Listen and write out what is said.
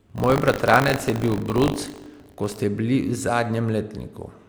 Moj bratranec je bil bruc, ko ste bili v zadnjem letniku.